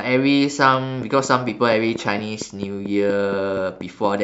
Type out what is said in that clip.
every some because some people every chinese new year before